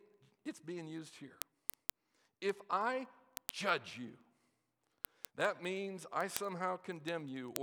it's being used here. If I judge you, that means I somehow condemn you